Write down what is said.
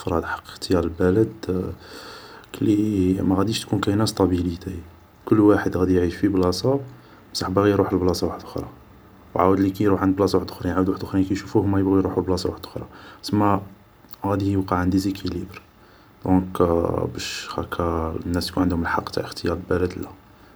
للأفراد حق اختيار البلد كلي ماغاديش تكون كاينة ستابيليتي كل واحد غادي يعيش في بلاصة بصح باغي يروح لبلاصة وحدوخرة و عاود كي لي يروح عند بلاصة واحدوخرين عاود وحدوخرين كي يشوفوه هوما يبغو يروحو لبلاصة وحدوخرة سما غادي يوقع ان ديزيكيليبر دونك باش هاكا الناس يكون عندهم الحق تاع اختيار البلد لا